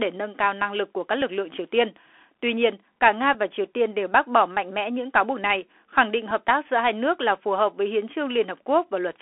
để nâng cao năng lực của các lực lượng Triều Tiên. Tuy nhiên, cả Nga và Triều Tiên đều bác bỏ mạnh mẽ những cáo buộc này, khẳng định hợp tác giữa hai nước là phù hợp với hiến trương Liên Hợp Quốc và luật